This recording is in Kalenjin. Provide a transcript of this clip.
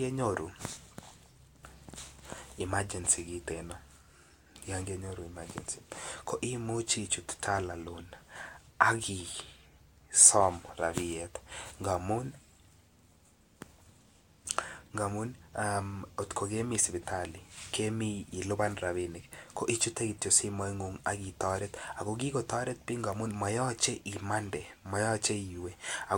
kenyoru emergency kiteno yon kenyoru emergency koimuchi ichut tala loan ak iisom rabiyet ngamun ngamun kotko kemii sipitali ko ichute kityo simoingung ak itoret, ako kikotoret biik amun moyoche imande iwee ako